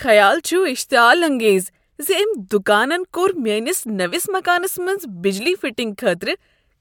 خیال چھ اشتعال انگیز ز أمۍ دکانن کوٚر میٲنس نٔوس مکانس منٛز بجلی فٹنگہِ خٲطرٕ